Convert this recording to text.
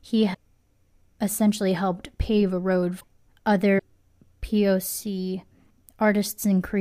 he essentially helped pave a road other POC artists and